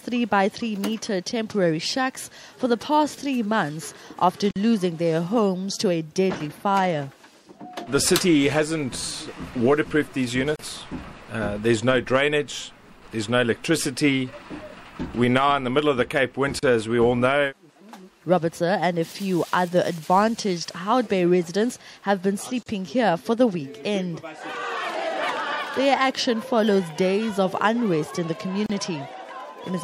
3 by 3 meter temporary shacks for the past three months after losing their homes to a deadly fire. The city hasn't waterproofed these units. Uh, there's no drainage, there's no electricity. We're now in the middle of the Cape winter, as we all know. Roberta and a few other advantaged Hout Bay residents have been sleeping here for the weekend. Their action follows days of unrest in the community.